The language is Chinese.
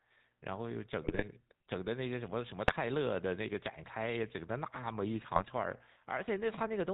然后又整的整的那些什么什么泰勒的那个展开，整的那么一长串儿，而且那他那个东